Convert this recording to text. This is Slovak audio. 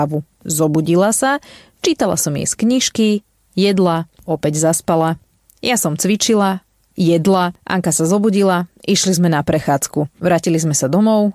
kávu. Zobudila sa, čítala som jej z knižky, jedla, opäť zaspala. Ja som cvičila, jedla, Anka sa zobudila, išli sme na prechádzku. Vrátili sme sa domov,